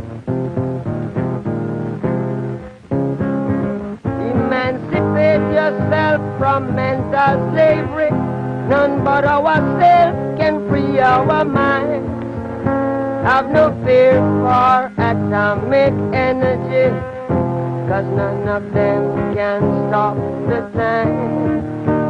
yourself from mental slavery. None but ourselves can free our minds. Have no fear for atomic energy, cause none of them can stop the time.